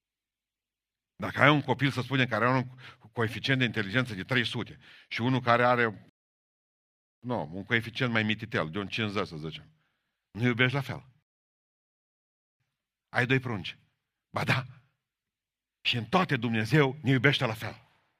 Dacă ai un copil, să spunem, care are un coeficient de inteligență de 300 și unul care are, nu, un coeficient mai mititel, de un 50, să zicem, nu iubești la fel. Ai doi prunci. Ba da. Și în toate Dumnezeu ne iubește la fel.